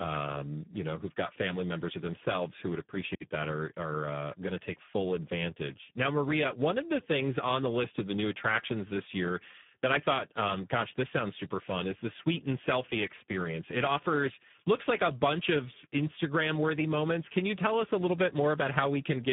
um, you know, who've got family members of themselves who would appreciate that are, are uh, going to take full advantage. Now, Maria, one of the things on the list of the new attractions this year that I thought, um, gosh, this sounds super fun is the sweet and selfie experience. It offers, looks like a bunch of Instagram worthy moments. Can you tell us a little bit more about how we can get